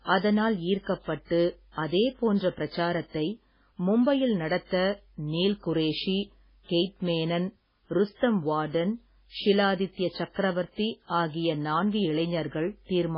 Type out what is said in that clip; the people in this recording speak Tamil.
அதனால் ஈர்க்கப்பட்டு, அதேபோன்ற பிரசாரத்தை, மும்பையில் நடத்த, நீல் குரேஷி, கெய்த் மேனன், ருஸ்தம் வார்டன், ஷிலாதித்ய சக்கரவர்த்தி, ஆகிய நான்கு இளைஞர்கள்